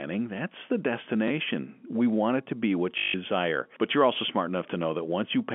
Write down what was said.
planning, that's the destination. We want it to be what desire. But you're also smart enough to know that once you